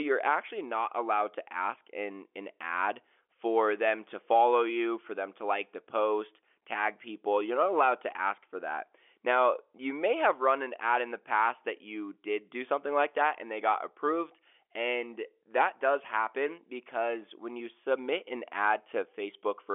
you're actually not allowed to ask in an ad for them to follow you, for them to like the post, tag people. You're not allowed to ask for that. Now, you may have run an ad in the past that you did do something like that and they got approved. And that does happen because when you submit an ad to Facebook for